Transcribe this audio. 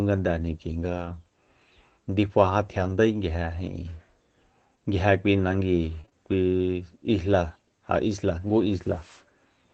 nganéjni k'ui nga ndifa jatjiandae nguije ijin nguije kui nanguíi kui isla ja isla ngu isla